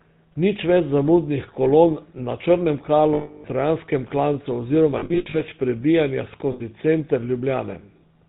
Nič več zamudnih kolon na Črnem Kalu trojanskem klancu oziroma nič več prebijanja skozi center Ljubljane.